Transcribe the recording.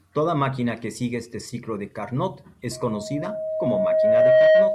Toda máquina que sigue este "ciclo de Carnot" es conocida como máquina de Carnot.